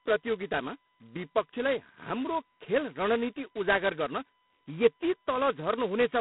प्रतियोगितामा विपक्षीलाई हाम्रो खेल रणनीति उजागर गर्न यति तल झर्नुहुनेछ